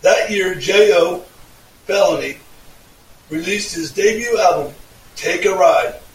That year, Jayo Felony released his debut album, "Take a Ride".